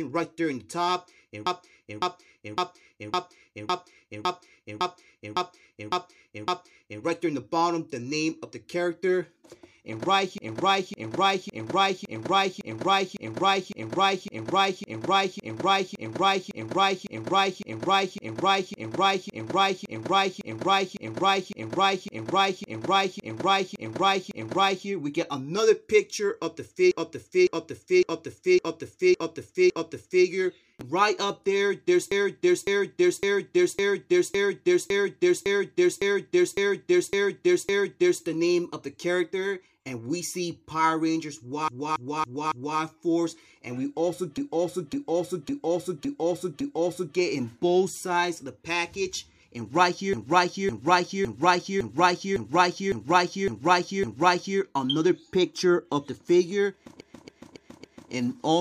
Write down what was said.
right there in the top. And right there in the bottom, the name of the character. And right here, we get another picture of the figure. Right up there, there's the name of the character. And we see Power Rangers Wild Force. And we also get in both sides of the package. And right here, another picture of the figure. And